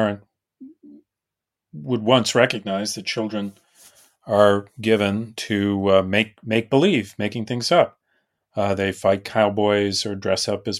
would once recognize that children are given to uh, make make believe, making things up. Uh, they fight cowboys or dress up as